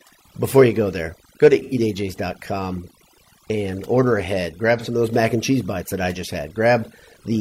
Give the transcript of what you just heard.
Before you go there, go to eataj's.com and order ahead. Grab some of those mac and cheese bites that I just had. Grab